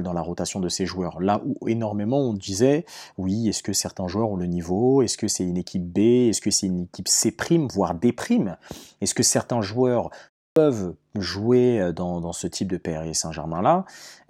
dans la rotation de ses joueurs, là où énormément on disait, oui, est-ce que certains joueurs ont le niveau, est-ce que c'est une équipe B, est-ce que c'est une équipe C', voire D', est-ce que certains joueurs peuvent jouer euh, dans, dans, ce type de Paris Saint-Germain-là,